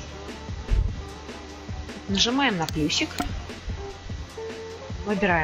Нажимаем на плюсик, выбираем